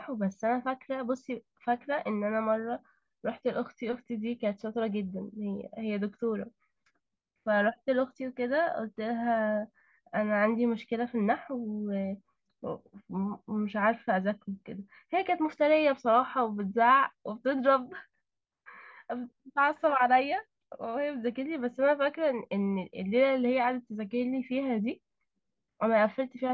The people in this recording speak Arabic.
بس أنا فاكرة بصي فاكرة إن أنا مرة رحت لأختي أختي دي كانت شاطرة جدا هي هي دكتورة فرحت لأختي وكده قلت لها أنا عندي مشكلة في النحو و... و- ومش عارفة أذاكره كده هي كانت مفترية بصراحة وبتزعق وبتضرب بتعصب عليا وهي بتذاكر لي بس انا فاكره ان إن الليله اللي هي قعدت تذاكر لي فيها دي انا قفلت فيها